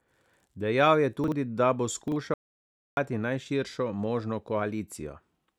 Dejal je tudi, da bo skušal oblikovati najširšo možno koalicijo.